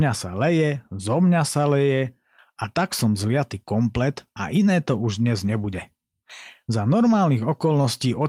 mňa sa leje, zo mňa sa leje a tak som zliaty komplet a iné to už dnes nebude. Za normálnych okolností